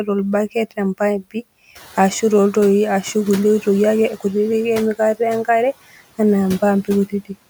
tolbaket, tempapi, aashu tooltoii aashu kulie otoi ake kutitik emikata enkare anaa mpaampi kutitk.